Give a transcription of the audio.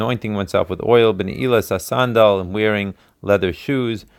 anointing oneself with oil, b'neila sasandal, and wearing leather shoes,